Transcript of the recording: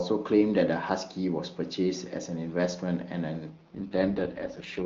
claimed that the husky was purchased as an investment and intended as A show